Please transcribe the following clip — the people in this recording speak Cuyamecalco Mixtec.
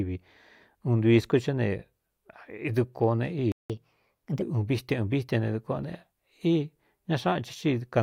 vi un ntui skú chá ne idukoo nee i nɨɨɨviíte vííte ne dɨkoꞌo ne í ña xáꞌnchi xíi